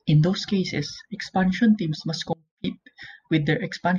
In those cases, expansion teams must compete with their expansion